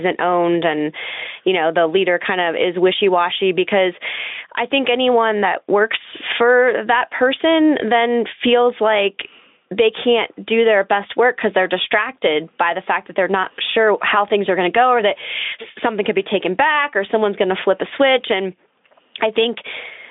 isn't owned and, you know, the leader kind of is wishy washy because I think anyone that works for that person then feels like they can't do their best work because they're distracted by the fact that they're not sure how things are going to go or that something could be taken back or someone's going to flip a switch. And I think,